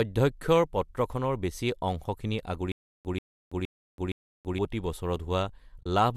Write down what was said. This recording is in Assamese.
অধ্যক্ষৰ পত্ৰখনৰ বেছি অংশখিনি অগুৰি পূৰ্বৱৰ্তী বছৰত হোৱা